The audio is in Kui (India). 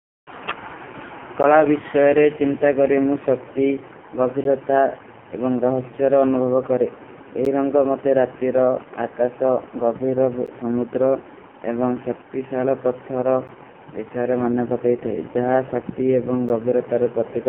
କଲା ଵିଶ୍ଵେରେ ଚିଂତା କରେମୂ ସକ୍ତୀ, ଗଫିରତା ଏବଂ ଗହସ୍ଯର ଅନୁଭଵ କରେଂ। ଏହୀ ରଂଗ ମତେ ରାତୀର ଆକାସା, ଗଫିରତା ସମୁଦ୍ର ଏବଂ ସକ୍ତୀ ସାଲା ପତ୍ଥାର ଵିଶ୍ଵେରେ ମନନେ ପକେ ଥୈ। ଜହା ସକ୍ତୀ ଏବଂ ଗଫିରତାର ପତ୍ତିକଟେ।